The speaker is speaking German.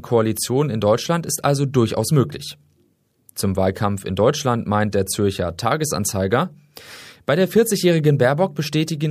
Koalition in Deutschland ist also durchaus möglich. Zum Wahlkampf in Deutschland meint der Zürcher Tagesanzeiger, bei der 40-jährigen Baerbock bestätigen